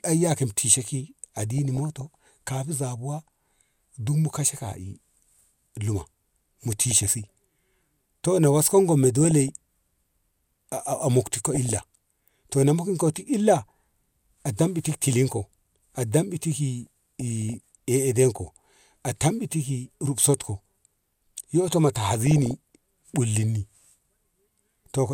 yya kam tishe e ki ajini moto kafi zabuwa duk mu kashe ka`i luma mu tise si to na wasken gomme dole a- a mokti ko illa to na moktiko illa a dam i tilin ko a dam i eh domko a dam ti i ki rufsom ko yoto ma tazini bullin ni to ko